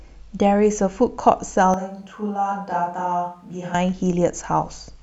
There IS A Food Court Selling Telur Dadah behind Hilliard's House